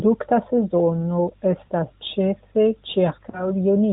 sezono estas ĉefe ĉirkaŭ